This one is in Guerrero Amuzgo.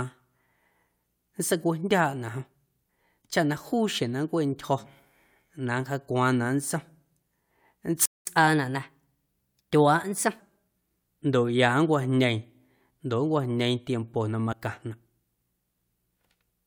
nntseicueeꞌjndyaaꞌnaꞌ jom chaꞌ na juu xjeⁿ na nncweꞌntyjo̱ na nncjaacwaaⁿ na nntsom nntsꞌaanaꞌ na tyuaaꞌ nntsom ndoꞌ ya nncwajñeeⁿ ndoꞌ nncwajñeeⁿ tiempo na macaⁿnaꞌ.